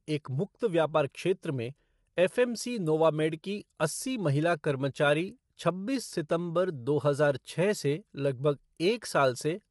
एक मुक्त व्यापार क्षेत्र में, एफ़एमसी नोवामेड की अस्सी महिला कर्मचारी छब्बीस सितंबर, दो हजार छः से लगभग एक साल से